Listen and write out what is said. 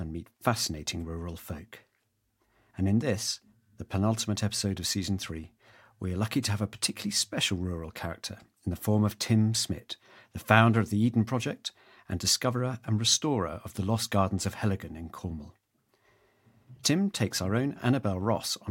and meet fascinating rural folk. And in this, the penultimate episode of season three, we are lucky to have a particularly special rural character in the form of Tim Smith, the founder of the Eden Project and discoverer and restorer of the lost gardens of Heligan in Cornwall. Tim takes our own Annabel Ross on